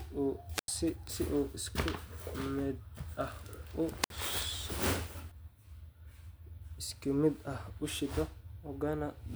uu si isku mid ah u shido ugana